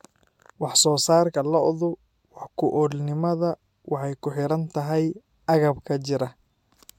Wax-soo-saarka lo'du wax-ku-oolnimada waxay ku xidhan tahay agabka jira.